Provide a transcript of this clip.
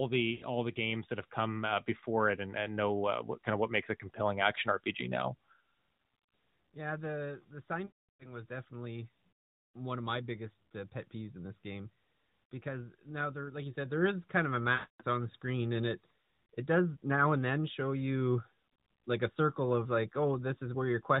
the all the games that have come uh, before it and, and know uh, what kind of what makes a compelling action RPG now. Yeah, the the signposting was definitely one of my biggest uh, pet peeves in this game because now there like you said there is kind of a map on the screen and it it does now and then show you like a circle of like oh this is where your